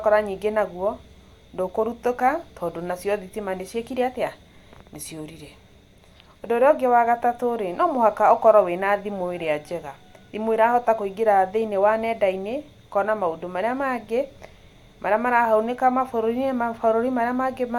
ũgakora ningĩ naguo ndũkũrutĩka tondũ nacio thitima nĩ ciĩkire atĩa, nĩciũrire, ũndũ ũrĩa ũngĩ wagatatũ rĩ no mũhaka ũkorwo na thimũ ĩrĩa njega, thimũ ĩrĩa ĩrahota kũingĩra thĩinĩ wa nenda-inĩ ũkona maũndũ marĩa mangĩ marĩa marahanĩka mabũrũri-inĩ, mabũrũri-inĩ marĩa mangĩ na